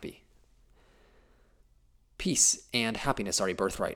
happy. Peace and happiness are a birthright.